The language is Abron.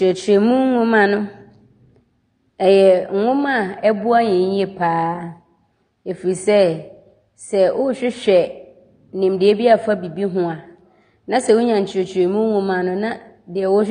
nkyerɛkyerɛmu nwoma no yɛ nwoma a ɔboa yɛ yie pa ara firi sɛ, sɛ woohwehwɛ nimdeɛ bi aafa bibi ho a, na sɛ wonya nkyerɛkyermu nwoma no ne deɛ